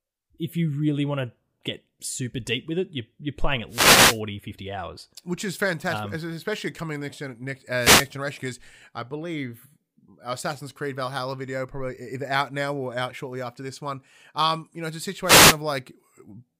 if you really want to get super deep with it, you're, you're playing at least 40, 50 hours. Which is fantastic, um, especially coming next gen, next, uh, next generation because I believe uh, Assassin's Creed Valhalla video, probably either out now or out shortly after this one. Um, you know, it's a situation of like